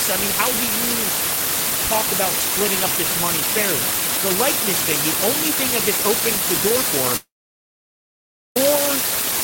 I mean, how do you talk about splitting up this money fairly. The likeness thing, the only thing that this opens the door for more